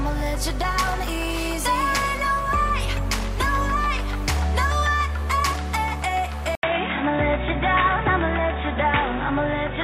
I'ma let you down easy There ain't no way, no way, no way I'ma let you down, I'ma let you down I'ma let